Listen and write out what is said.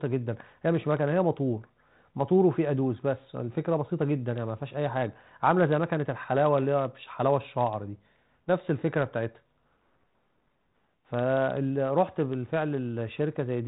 جدا هي مش مكنة هي موتور موتور وفيه ادوس بس الفكرة بسيطة جدا يعني ما فيهاش اي حاجة عاملة زي مكنة الحلاوة اللي هي مش حلاوة الشعر دي نفس الفكرة بتاعتها فرحت بالفعل الشركة زي